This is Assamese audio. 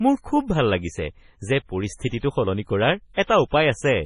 মোৰ খুব ভাল লাগিছে যে পৰিস্থিতিটো সলনি কৰাৰ এটা উপায় আছে